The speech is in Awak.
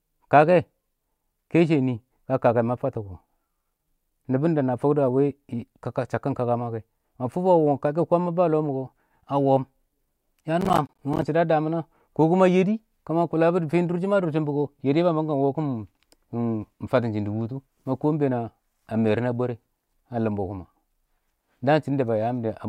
kəkɛ kɛshɛ nɪ kə yatɔ yaam dɪ shɪkɛ kəkɛ kɛshɛ nɪ kə kəkɛ mab fats kɪ nɪbɪn da na furds awɪɪn chabkɪn kəkə makɛ ma kʊ shɪ a wɪɪnim fats wɪɪn kəkɛ a mab wɛ dan yabɪ yɛdɪ kəma ma kɪ a merɪn a bwarɛ kə kɪ a limbs daan shɪds ba ya a